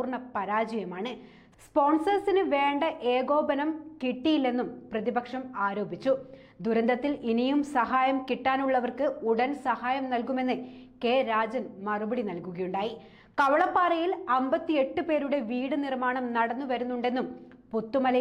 പരാജയമാണ് സ്പോൺസേഴ്സിന് വേണ്ട ഏകോപനം കിട്ടിയില്ലെന്നും പ്രതിപക്ഷം ആരോപിച്ചു ദുരന്തത്തിൽ ഇനിയും സഹായം കിട്ടാനുള്ളവർക്ക് ഉടൻ സഹായം നൽകുമെന്ന് കെ രാജൻ മറുപടി നൽകുകയുണ്ടായി കവളപ്പാറയിൽ അമ്പത്തിയെട്ട് പേരുടെ വീട് നിർമ്മാണം നടന്നു വരുന്നുണ്ടെന്നും പുത്തുമലയിൽ